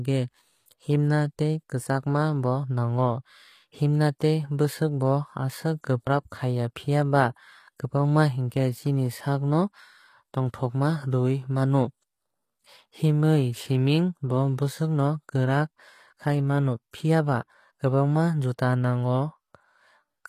hinkhe himna tei khachikna bo nango. Himma khe bwsak no asuk kwrak khaiya phiaba kwbangma himkhe chini saak no tongthokma ruui mano. Himui siming bo bwsak no kwrak khai mano phiaba kwbangma jota nango.